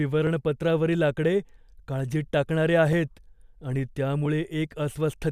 विवरणपत्रावरील आकडे काळजीत टाकणारे आहेत आणि त्यामुळे एक अस्वस्थतेची